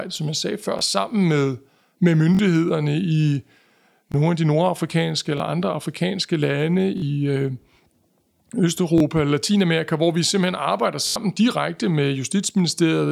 som jeg sagde før, sammen med, med myndighederne i nogle af de nordafrikanske eller andre afrikanske lande, i, øh, Østeuropa, Latinamerika, hvor vi simpelthen arbejder sammen direkte med Justitsministeriet